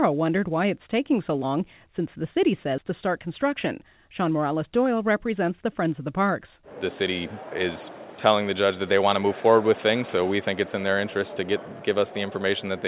wondered why it's taking so long since the city says to start construction. Sean Morales Doyle represents the Friends of the Parks. The city is telling the judge that they want to move forward with things. So we think it's in their interest to get give us the information that they